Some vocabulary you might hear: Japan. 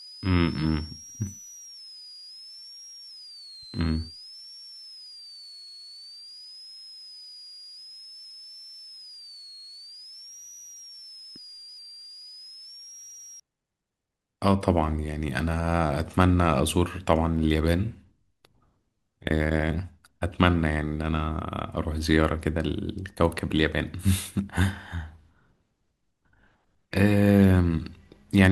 امم امم اه طبعا يعني انا اتمنى ازور طبعا اليابان آه، اتمنى يعني ان انا اروح زيارة كده لكوكب اليابان آم، يعني